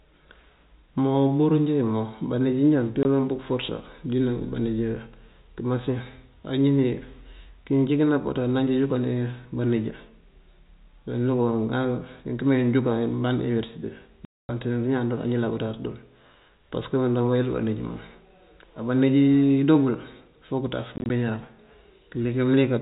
Umboŋ uburin njá uwí boŋ baníj ñaan apelëm bël uforësá diŋ baníj kumasir. Anjí ní kíncí kí námpaţ ánaj dí baníj këmee injúk imband uniberësite ilabaţá, bañaan doo njí labaţáaţ dul pasëk mánjooţ wuweejat baníj mom. Baníj indoobël fok këţas ngëbeeñuwar, këlík mëlik kanţú